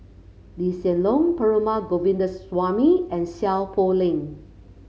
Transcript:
Lee Hsien Loong Perumal Govindaswamy and Seow Poh Leng